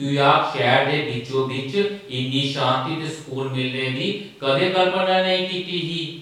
New York शैह्‌रै दे बिच्चो-बिच्च इन्नी शांति ते सकून मिलने दी कदें कल्पना नेईं कीती ही!